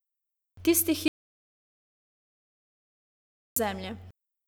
Tisti hip zemlje.